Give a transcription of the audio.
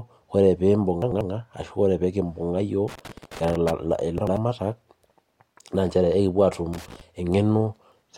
ore pee kibunga iyiook kira ilaramatak naa nchere ekipuo aatum eng'eno